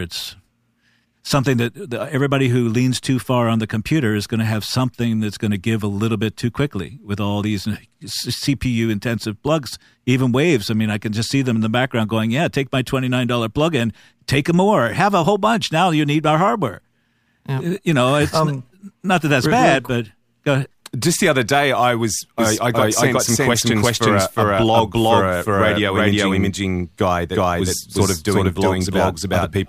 it's something that everybody who leans too far on the computer is going to have something that's going to give a little bit too quickly with all these CPU intensive plugs, even waves. I mean, I can just see them in the background going, yeah, take my $29 plug in, take more, have a whole bunch. Now you need our hardware. Yeah. You know, it's um, n- not that that's bad, but go ahead. Just the other day, I was I, I got sent some questions for a, a blog for a radio imaging guy that was sort of doing blogs about other people